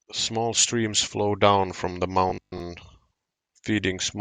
Small streams flow down from the mountains feeding